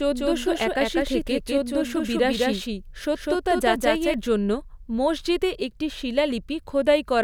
চোদ্দোশো একাশি থেকে চোদ্দোশো বিরাশি; সত্যতা যাচাইের জন্য মসজিদে একটি শিলালিপি খোদাই করা